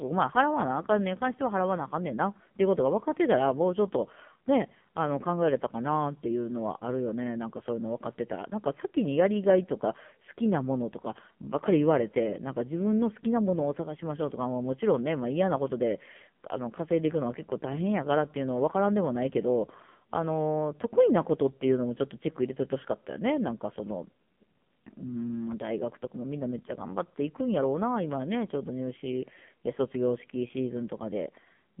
くまあ払わないなあかんねん、関しては払わなあかんねんなっていうことが分かってたら、もうちょっとね、あの考えれたかなっていうのはあるよね、なんかそういうの分かってたら、なんか先にやりがいとか、好きなものとかばっかり言われて、なんか自分の好きなものを探しましょうとか、まあ、もちろんね、まあ、嫌なことであの稼いでいくのは結構大変やからっていうのは分からんでもないけど、あの得意なことっていうのもちょっとチェック入れといてほしかったよね、なんかその。うん大学とかもみんなめっちゃ頑張っていくんやろうな今ねちょうど入試や卒業式シーズンとかで